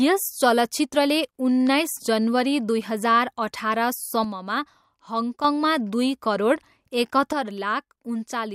यस चलचित्रले उन्नाइस जनवरी दुई हजार अठारसम्ममा हङकङमा दुई करोड, एकहत्तर लाख, उन्चालिस